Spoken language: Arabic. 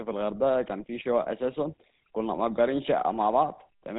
في الغردقه كان في شقق اساسا كنا مأجرين شقه مع بعض تمام